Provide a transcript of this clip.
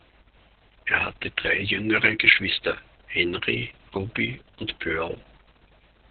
Er hatte drei jüngere Geschwister, Henry, Ruby und Pearl.